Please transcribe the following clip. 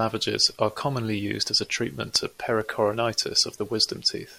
lavages are commonly used as a treatment to pericoronitis of wisdom teeth.